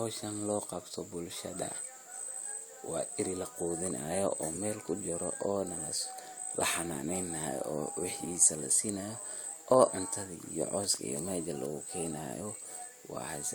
hooshan lobQabtoh bulshada, wa eri la Quthinayooo meel kujiroh, laxananeynayo waxisa la sinayo oo cuntathi iyo cooski meshal lagu keenayo waxasi